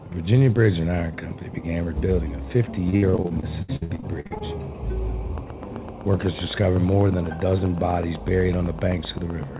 Virginia Bridge and Iron Company began rebuilding a 50 year old Mississippi bridge. Workers discovered more than a dozen bodies buried on the banks of the river.